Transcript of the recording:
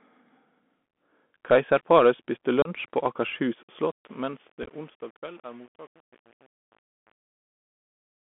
Keiserparet spiste lunsj på Akershus slott, mens det onsdag kveld er mottakelse i Oslo rådhus.